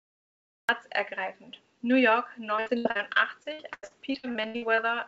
herzergreifend. New York 1983, als Peter Manyweather